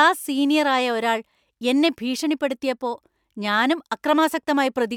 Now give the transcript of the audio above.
class senior ആയ ഒരാൾ എന്നെ ഭീഷണിപ്പെടുത്തിയപ്പോ ഞാനും അക്രമാസക്തമായി